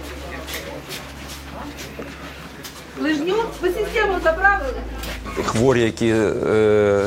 Лижню по систему заправили хворі, які е, е,